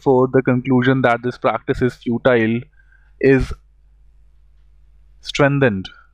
the conclusion that this practice is futile is strengthened